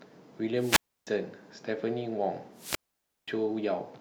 William Robinson Stephanie Wong Cho Yaw